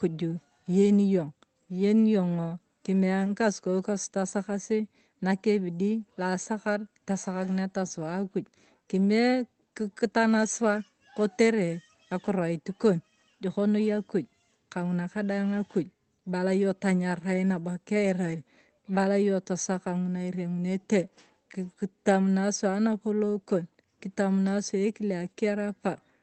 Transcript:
akuju igeni yong, iyeni yong’o tanea ng’ikasukou kosi, akisekini akirukit paka nitokona namojona akuj iyeni yong, iyeni yong atamari irukete ng’itung’a lo paka tomojong’a akoj, ejoke noi akuj kang’ona kadaang akuju iyeni yong, iyeni yong’o tamea ng’ikasukou kosi tasakasi, naki ebidi la asakar kitasaka kiniata sana akuj, kimie kitana suwa kotere akiroi kon ejok noi tanyarai nabo kiirari ibala yong taraka ng’una iyany’onete kii kitamonai suwa anapolou